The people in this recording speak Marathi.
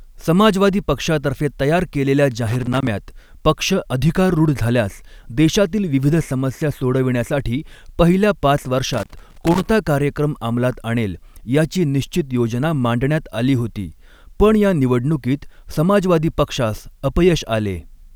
समाजवादी पक्षातर्फे तयार केलेल्या जाहीरनाम्यात पक्ष अधिकाररूढ झाल्यास देशातील विविध समस्या सोडविण्यासाठी पहिल्या पाच वषा॔त कोणता काय॔क्रम अमलात आणेल याची निश्चित योजना मांडण्यात आली होती पण या निवडणुकीत समाजवादी पक्षास अपयश आले.